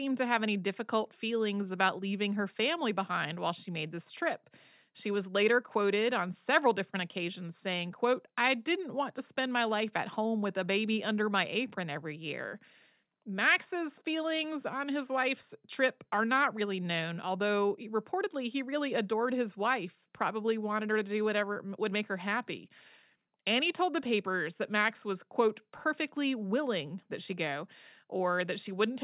seemed to have any difficult feelings about leaving her family behind while she made this trip. She was later quoted on several different occasions saying, quote, I didn't want to spend my life at home with a baby under my apron every year. Max's feelings on his wife's trip are not really known, although reportedly he really adored his wife, probably wanted her to do whatever would make her happy. Annie told the papers that Max was, quote, perfectly willing that she go, or that she wouldn't